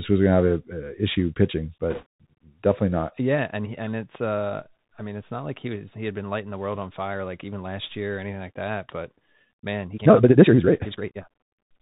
was going to have an issue pitching, but definitely not. Yeah, and and it's uh, I mean, it's not like he was he had been lighting the world on fire like even last year or anything like that. But man, he came. No, out, but th- this year he was great. He was great. Yeah.